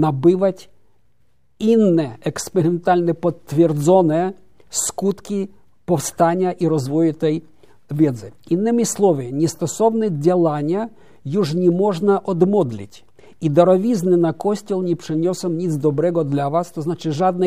nabywać inne eksperymentalne potwierdzone skutki powstania i rozwoju tej wiedzy. Innymi słowy, niestosowne działania – już nie można odmodlić. I darowizny na kościół nie przyniosą nic dobrego dla was, to znaczy żadnej